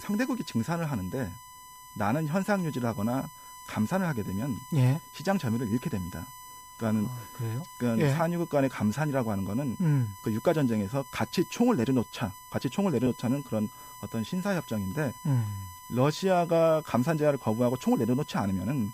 상대국이 증산을 하는데 나는 현상 유지를 하거나 감산을 하게 되면 예. 시장 점유를 잃게 됩니다. 그러니까는 아, 그러니까 예. 산유국 간의 감산이라고 하는 거는 음. 그 유가 전쟁에서 같이 총을 내려놓자, 같이 총을 내려놓자는 그런 어떤 신사 협정인데 음. 러시아가 감산 제한을 거부하고 총을 내려놓지 않으면은